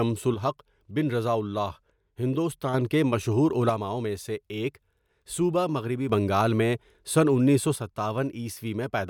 شمس الحق بن رضاء اللہ، ،ہندوستان کے مشہور علماؤوں میں سے ایک، صوبہ مغربی بنگال میں سن ۱۹۵۷ء میں پیدا